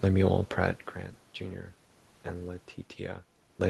Lemuel Pratt Grant, Junior and Letitia